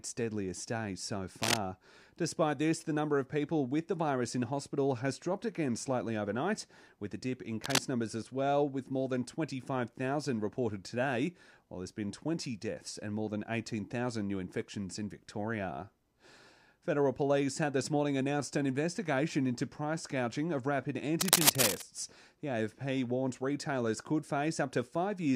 deadliest day so far. Despite this, the number of people with the virus in hospital has dropped again slightly overnight, with a dip in case numbers as well, with more than 25,000 reported today, while there's been 20 deaths and more than 18,000 new infections in Victoria. Federal police had this morning announced an investigation into price gouging of rapid antigen tests. The AFP warns retailers could face up to five years